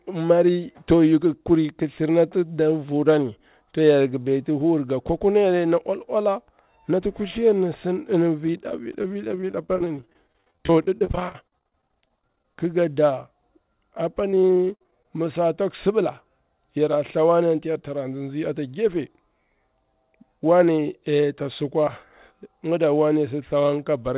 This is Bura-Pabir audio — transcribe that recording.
mri to ik kuri kithir nati da vura ni, to yarki beti huru nga kwakina yare na ul ula, nati kuthliyari na sin vida vida pani ni, to didipa kiga da apani twi sak tak sibila yara thlawani anti yara tara tsitsi ata gefe wane ey ta sukwa, ngida wane si thlawa nga ka barka